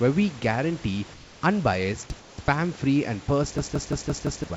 where we guarantee unbiased, spam free, and personalized